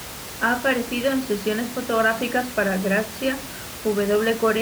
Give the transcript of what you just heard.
Ha aparecido en sesiones fotográficas para "Grazia", "W